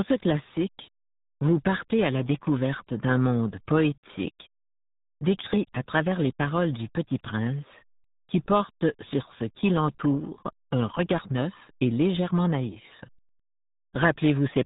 ce classique, vous partez à la découverte d'un monde poétique, décrit à travers les paroles du Petit Prince, qui porte sur ce qui l'entoure un regard neuf et légèrement naïf. Rappelez-vous ces